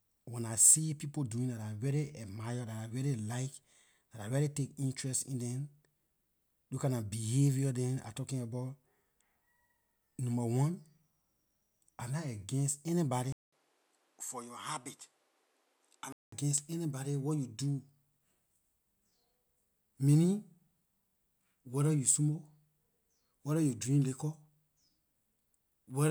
when I see people doing dah I really admire dah I really like dah I really take interest in dem those kinda behavior dem I talking about number one I nah against anybody for yor habit I nah against anybody what you do meaning whether you smoke whether you drink liquor whether